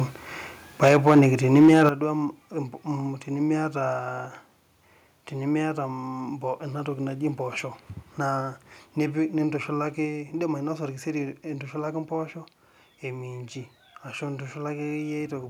paa iponiki, tenimiata , tenimiata ena toki naji impoosho naa nintushulaki , aa indim ainosa orkeseri intushulaki impoosho , eminchi , ashu intushulaki akeyieyie ae toki